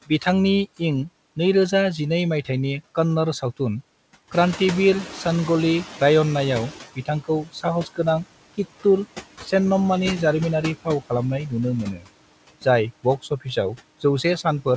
बिथांनि इं 2012 माइथायनि कन्नड़ सावथुन क्रांतिवीर संगोली रायन्नायाव बिथांखौ साहसगोनां कित्तूर चेन्नम्मानि जारिमिनारि फाव खालामनाय नुनो मोनो, जाय बक्स अफिसआव 100 सानफोर